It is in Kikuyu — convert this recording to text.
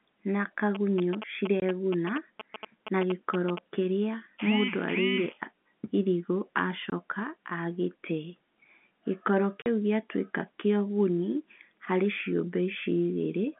na kagunyũ cireguna na gĩkoro kĩrĩa mũndũ arĩire irigũ acoka agĩtee. Gĩkoro kĩu gĩatuĩka kĩa ũguni harĩ ciũmbe ici igĩrĩ,